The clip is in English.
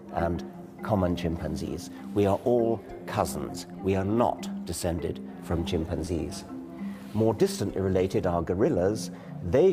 and common chimpanzees. We are all cousins. We are not descended from chimpanzees. More distantly related are gorillas. They